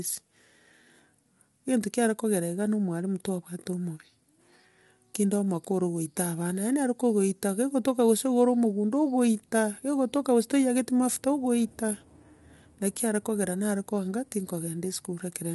mbisie, egento kiare kogera na omwarimu twabate omobe kinde omoke ore goita abana, yaani are kogoita, kegotoka gose niga ore omogundo, ogoita, kegotoka gose toiyageti mafuta ogoita, naki kiare kogera nare koanga ntikogenda esukuru ekero